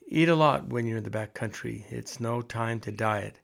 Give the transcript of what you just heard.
Eat a lot when you're in the backcountry, it's no time to diet.